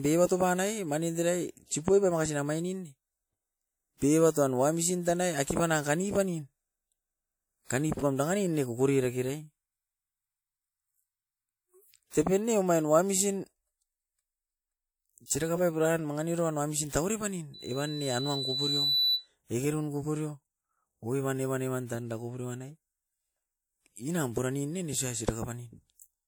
bioba tubanae manit era sipue makasin amain nin bebatoan wamsin tanai akibanaka nibanin. Kanitoan nanga nin ne kokore rekere, tepen ne omain wamisin siraka pai purain manga niroun wamsin tauare banin, evan ne anuan koporio, kekerun koporio oi evan, evan, evan tanda koporio enai inam puran ninen esuai siraka bani.